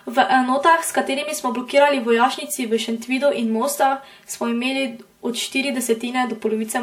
V enotah, s katerimi smo blokirali vojašnici v Šentvidu in Mostah, smo imeli od štiri desetine do polovice